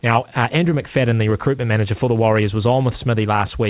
Now, uh, Andrew McFadden, the recruitment manager for the Warriors, was on with Smithy last week,